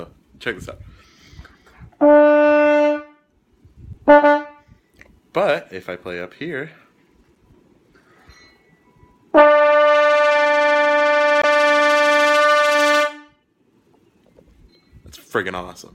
check this out. But if I play up here, that's friggin' awesome.